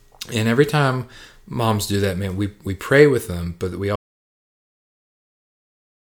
and every time moms do that, man, we we pray with them, but we